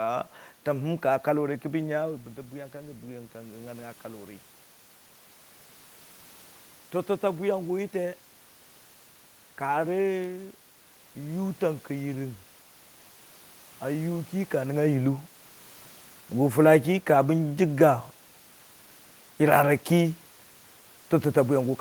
təm həm ka kalʊri ki bən nya hangʊ bə dəb biyang ka bwiyag giigʊ a nəngnga kaluri. Tʊtəta bwiyang gʊwi tə ka rə yutang kə yurəng a yʊ ki ka nəngnga yulo gʊ fula ki ka bə jəgga yəra rə ki ba